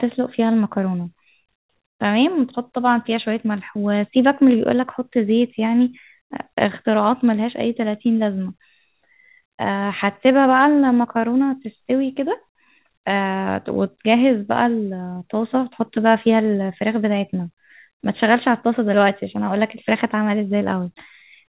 هتسلق فيها المكرونه تمام وتحط طبعا فيها شويه ملح وسيبك من اللي بيقولك حط زيت يعني اختراعات ملهاش اي 30 لازمه آه هتسيبها بقى المكرونه تستوي كده آه وتجهز بقى الطاسه تحط بقى فيها الفراخ بتاعتنا ما تشغلش على الطاسه دلوقتي عشان هقولك الفراخ اتعمل ازاي الاول